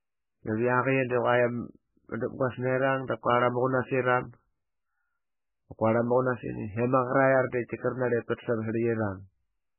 Da yiakiyi de qua ama dapguas nirang. quarla ma qunasiram. quarla ma qunasini itaka ma qaqara lara de ra narlip ta tas ama srlikrang.